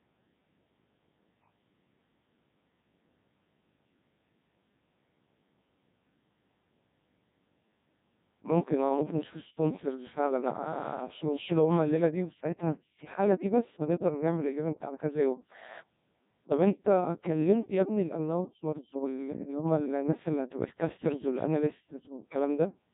ممكن اه ممكن نشوف سبونسرز فعلا آه، عشان يشيلوا هما الليلة دي وساعتها في الحالة دي بس هنقدر نعمل الايفنت على كذا يوم طب انت كلمت يا ابني الاناونسرز واللي هم الناس اللي هتبقى الكاسترز والاناليستس والكلام ده